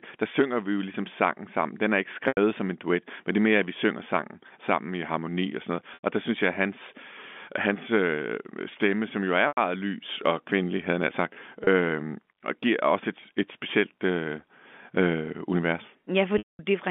der synger vi jo ligesom sangen sammen. Den er ikke skrevet som en duet, men det er mere, at vi synger sangen sammen i harmoni og sådan noget. Og der synes jeg, at hans hans øh, stemme, som jo er meget lys og kvindelig, havde han sagt, øh, og giver også et, et specielt øh, øh, univers. Ja, fordi differencierer